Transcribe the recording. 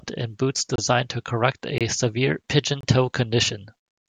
in boots designed to correct a severe pigeon-toe condition.